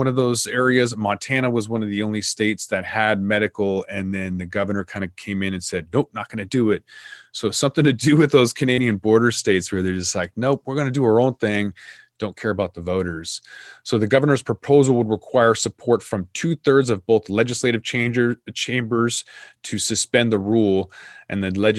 of those areas. Montana was one of the only states that had medical, and then the governor kind of came in and said, "Nope, not going to do it." So something to do with those Canadian border states where they're just like, "Nope, we're going to do our own thing," don't care about the voters. So the governor's proposal would require support from two thirds of both legislative changer, chambers to suspend the rule, and the